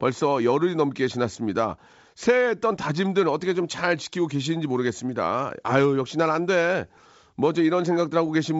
벌써 열흘이 넘게 지났습니다. 새해 했던 다짐들 어떻게 좀 잘 지키고 계시는지 모르겠습니다. 아유, 역시 난 안 돼. 뭐 저 이런 생각들 하고 계신